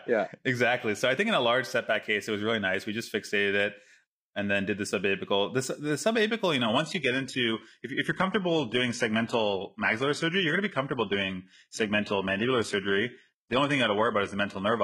Yeah. Exactly. So I think in a large setback case, it was really nice. We just fixated it and then did the subapical. The, the subapical, you know, once you get into, if, if you're comfortable doing segmental maxillary surgery, you're going to be comfortable doing segmental mandibular surgery. The only thing you had to worry about is the mental nerve,